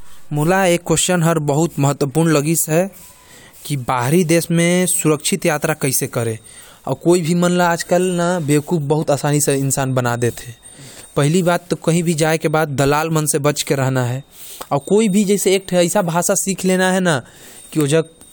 कही बाहर घूमे से पहले कुछ बात के ध्यान रखना जरूरी हवे- जैसे कि हमन ला दलाल मन से बच के रहना हवे। जहा घूमे जात ही वहा के भाषा सीखना जरूरी हवे अउ बिना जांच किये बिना कहियों